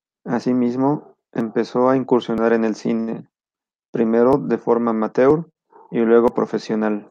Asimismo, empezó a incursionar en el cine, primero de forma amateur y luego profesional.